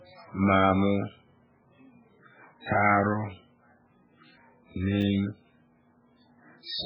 maamo, taaru, nien,